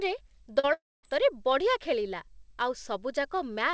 ଦଳ ସତରେ ବଢ଼ିଆ ଖେଳିଲା, ଆଉ ସବୁଯାକ